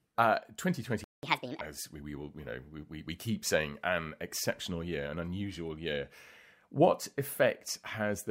Uh, 2020 has been, as we, we will, you know, we, we, we keep saying, an exceptional year, an unusual year. What effect has the